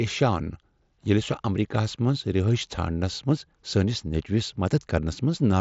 پریشان ییٚلہ سۄ امریکہس منٛز رہٲیشہ ژھانٛڑنس منٛز سٲنس نیچوس مدد کرنس منٛز